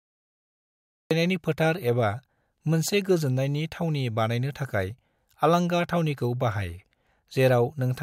गेलेनायनि फोथार एबा मोनसे गोजोन्नायनि थावनि बानायनो थाखाय आलांगा थावनिखौ बाहाय जेराव नोंथांनि